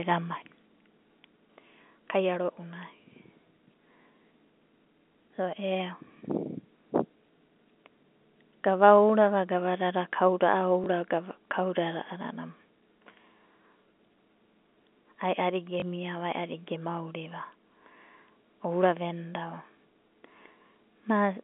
eda mai, kaia rounai. So ea gava o urada gavadada kauda o ura kaudada a'anana. Aiadi gemiava, ae adi ge mauriva oura vendova.